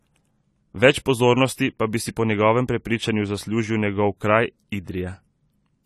Več pozornosti pa bi si po njegovem prepričanju zaslužil njegov kraj, Idrija.